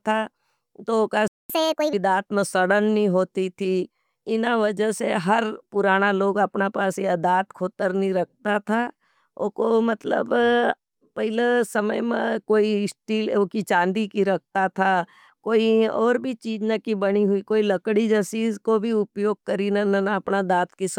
था। तो वोका से कोई भी दाथ में सडन नहीं होती थी। इन्हां वज़े से हर पुराना लोग अपना पास यह दाथ खोतर नी रखता था। उको मतलब पहले समय में कोई स्टील यह की चांदी की रखता था। कोई और भी चीज कोई लकड़ी जासी को भी उप्योग करेना ना अपना दाथ की